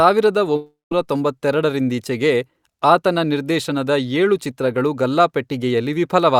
ಸಾವಿರದ ತೊಂಬತ್ತೆರೆಡರಿಂದೀಚೆಗೆ, ಆತನ ನಿರ್ದೇಶನದ ಏಳು ಚಿತ್ರಗಳು ಗಲ್ಲಾಪೆಟ್ಟಿಗೆಯಲ್ಲಿ ವಿಫಲವಾದವು.